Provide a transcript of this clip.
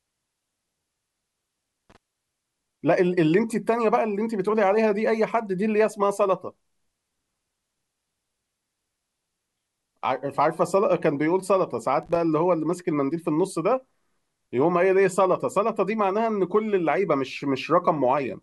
لا ال- اللي انت التانية بقى اللي انت بتقولي عليها دي اي حد دي اللي هي اسمها سلطة عارف- عارفة سلطة كان بيقول سلطة ساعات بقى اللي هو اللي ماسك المنديل في النص ده يقوم قايل ايه سلطة سلطة دي معناها ان كل اللعيبة مش مش رقم معين